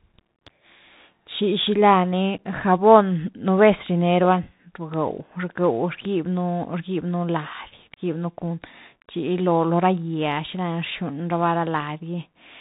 chi xila ni jabón nú vez rienera’va ni rú gëw-rú gëw rgib nú lady, rgib nú chi lo ra gye ah xilani rxun ra’va ra lady gy